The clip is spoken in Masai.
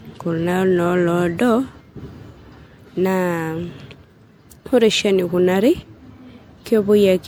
kuna naa loodo naa ore oshi eneikunari naa kepuoi ake